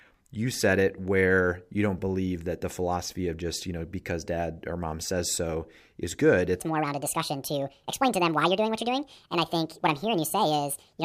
you said it where you don't believe that the philosophy of just you know because dad or mom says so is good. It's more around a discussion to explain to them why you're doing what you're doing and I think what I'm hearing you say is, you